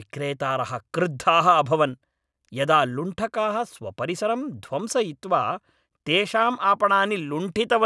विक्रेतारः क्रुद्धाः अभवन् यदा लुण्ठकाः स्वपरिसरं ध्वंसयित्वा तेषाम् आपणानि लुण्ठितवन्तः।